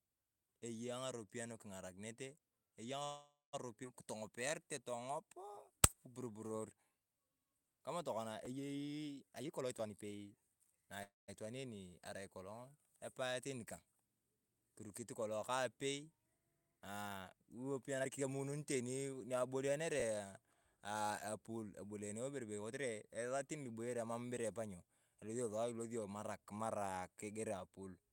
eyaa ng'aropiyae naking’arakinetee, eyaa ng'aropiyae kitong’opiyarete tong’opoo kiborboror. Kamaa tokona eyei kolong itwaan ipei, na itwaan een arai kolong apae teni kang. Kirukit kolong kapei aah kiremun teni niabolianare aah apul esaa teni lo eboyere amam teni ibere epanyo elosio sua kimaraa kigir apul